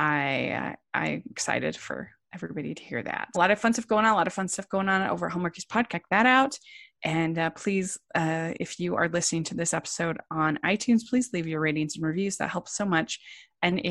I, I'm excited for everybody to hear that. lot of fun stuff going on, a lot of fun stuff going on over Hallmarkies Podcast. check that out. And uh, please, uh, if you are listening to this episode on iTunes, please leave your ratings and reviews. That helps so much. And